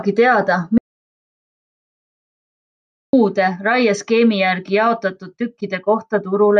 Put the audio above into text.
teada, muude, raieskeemi järgi jaotatud tükkide kohta turule